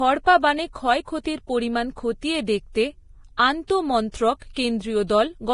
হড়পা বাণে ক্ষয়ক্ষতির পরিমাণ খতিয়ে দেখতে আন্তঃমন্ত্রক কেন্দ্রীয় দল